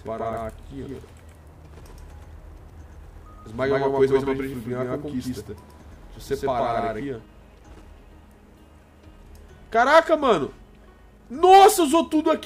separar aqui, ó. Esmaga é uma coisa, uma prensa de fluido, ganhar uma conquista. Deixa eu separar aqui, ó. Caraca, mano! Nossa, usou tudo aquilo